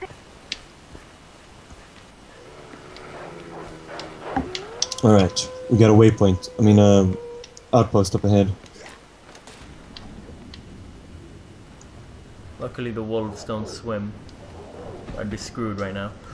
we got a waypoint. I mean, uh, outpost up ahead. Luckily the wolves don't swim. I'd be screwed right now.